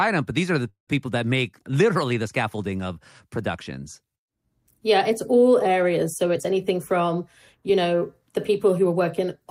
write them, but these are the people that make literally the scaffolding of productions. Yeah, it's all areas. So it's anything from, you know, the people who are work in